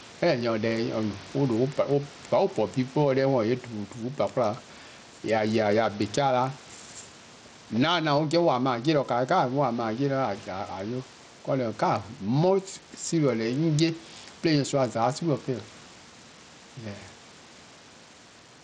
po 'da, on po-a bhu+, jorwow: nyor :se-' 'meh 'de mor deh :se-' nyor no. :ka on po-a buh+ 'de on se-a deh-dih worn, :dubu: :dubu: :yee' on pa 'kwla, :yee' :a 'kpa 'o kehleh 'da 'weh. Now now, on :ne-a mor-: :a 'ye-dih, most serious deh 'on 'ye-a 'de nyorsoa :za-a 'o :geie: 'i eh 'o.